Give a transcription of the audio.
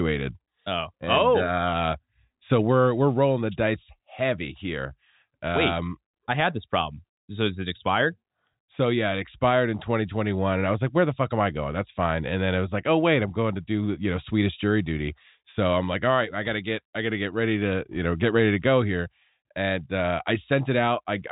situated. Oh, and, oh. Uh, so we're we're rolling the dice heavy here. Um, Wait, I had this problem. So is it expired? So yeah, it expired in 2021, and I was like, "Where the fuck am I going?" That's fine. And then it was like, "Oh wait, I'm going to do you know Swedish jury duty." So I'm like, "All right, I gotta get I gotta get ready to you know get ready to go here." And uh, I sent it out. I,